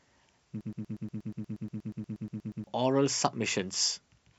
they oral submissions